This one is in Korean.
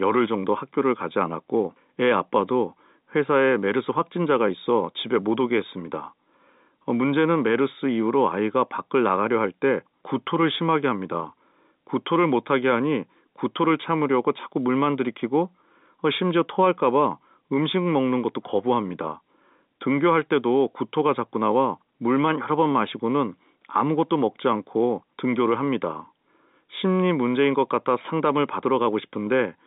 열흘 정도 학교를 가지 않았고 애 아빠도 회사에 메르스 확진자가 있어 집에 못 오게 했습니다. 어, 문제는 메르스 이후로 아이가 밖을 나가려 할 때 구토를 심하게 합니다. 구토를 못하게 하니 구토를 참으려고 자꾸 물만 들이키고 어, 심지어 토할까봐 음식 먹는 것도 거부합니다. 등교할 때도 구토가 자꾸 나와 물만 여러 번 마시고는 아무것도 먹지 않고 등교를 합니다. 심리 문제인 것 같아 상담을 받으러 가고 싶은데